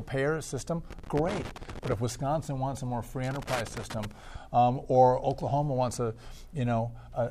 payer system, great. But if Wisconsin wants a more free enterprise system, um, or Oklahoma wants a, you know, a,